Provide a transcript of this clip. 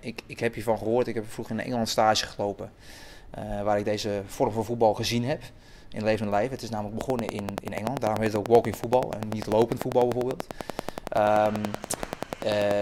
ik, ik heb hiervan gehoord. Ik heb vroeger in Engeland stage gelopen. waar ik deze vorm van voetbal gezien heb. In leven en lijf. Het is namelijk begonnen in, in Engeland. Daarom heet het ook walking voetbal. En niet lopend voetbal bijvoorbeeld. Ehm, eh,